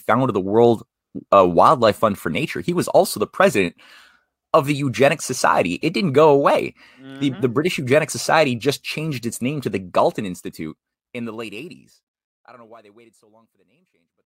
founded the World uh, Wildlife Fund for Nature. He was also the president of the Eugenics Society. It didn't go away. Mm-hmm. The, the British Eugenics Society just changed its name to the Galton Institute in the late 80s. I don't know why they waited so long for the name change, but